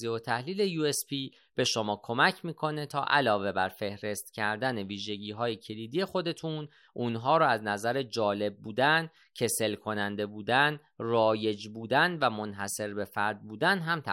و تحلیل USP به شما کمک میکنه تا علاوه بر فهرست کردن ویژگی های کلیدی خودتون اونها رو از نظر جالب بودن، کسل کننده بودن، رایج بودن و منحصر به فرد بودن هم